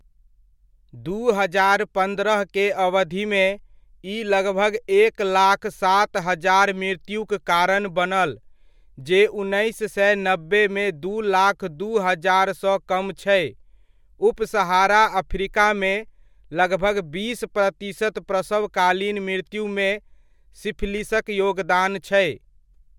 दू हजार पन्द्रह के अवधिमे, ई लगभग एक लाख सात हजार मृत्युक कारण बनल, जे उन्नैस सए नब्बेमे दू लाख दू हजारसँ कम छै। उप सहारा अफ्रीकामे, लगभग बीस प्रतिशत प्रसवकालीन मृत्युमे सिफिलिसक योगदान छै।